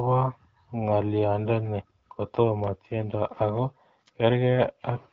ngolyondeni kotomo tyendo ago gergei ak